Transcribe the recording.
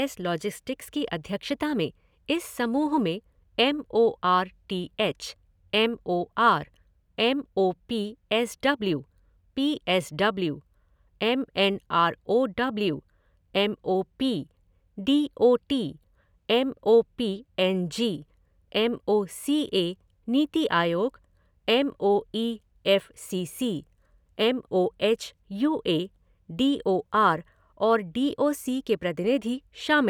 S logistics की अध्यक्षता में इस समूह में M O R T H, M O R, M O P S W, P S W, M N R O W, M O P, D O T, M O P N G, M O C A, NITI Aayog, M O E F C C, M O H U A, D O R और D O C के प्रतिनिधि शामिल